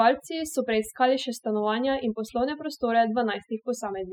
so preiskali še stanovanja in poslovne prostore dvanajstih posameznikov.